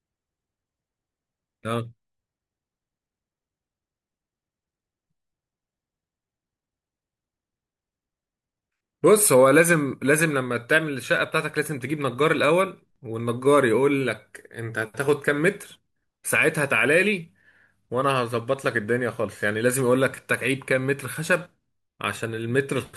اه بص هو لازم لازم لما تعمل الشقه بتاعتك لازم تجيب نجار الاول والنجار يقول لك انت هتاخد كام متر ساعتها تعالى لي وانا هظبط لك الدنيا خالص يعني لازم يقول لك التكعيب كام متر خشب عشان المتر